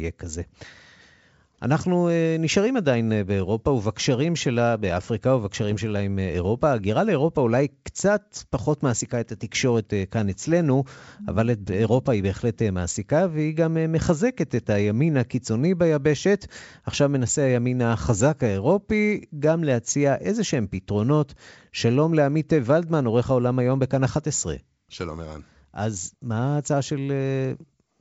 כזה. אנחנו אה, נשארים עדיין באירופה ובקשרים שלה, באפריקה ובקשרים שלה עם אירופה. הגירה לאירופה אולי קצת פחות מעסיקה את התקשורת כאן אצלנו, אבל את אירופה היא בהחלט מעסיקה, והיא גם מחזקת את הימין הקיצוני ביבשת. עכשיו מנסה הימין החזק האירופי גם להציע איזה שהם פתרונות. שלום לעמית ולדמן, עורך העולם היום בכאן 11. שלום ערן. אז מה ההצעה של אה,